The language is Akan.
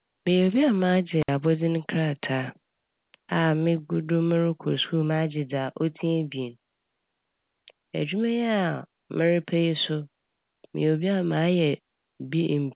Meyɛ obi a magye abɔdzen krataa a megu do rokɔ skuul magye dza otsia ebien. Edwuma yi a merepɛ yi so, meyɛ obi a mayɛ bi